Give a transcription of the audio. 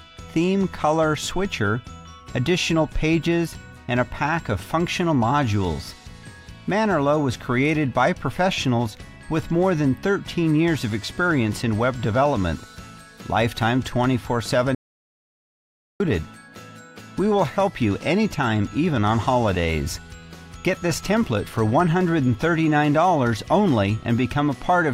theme color switcher, additional pages, and a pack of functional modules. Mannerlo was created by professionals with more than 13 years of experience in web development, lifetime 24 7 included. We will help you anytime, even on holidays. Get this template for $139 only and become a part of